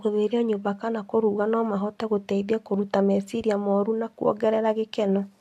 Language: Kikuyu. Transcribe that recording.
gũtheria nyũmba kana kũruga no mahote gũteithia kũruta meciria moru na kuongerera gĩkeno.